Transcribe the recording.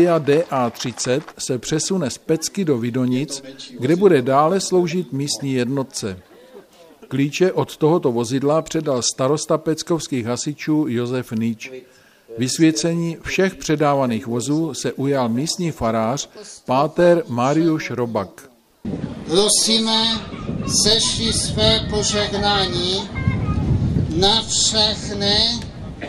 DA30 se přesune z Pecky do Vidonic, kde bude dále sloužit místní jednotce. Klíče od tohoto vozidla předal starosta peckovských hasičů Josef Nič. Vysvěcení všech předávaných vozů se ujal místní farář Páter Marius Robak. Prosíme zeszli swe pożegnani na wszechny,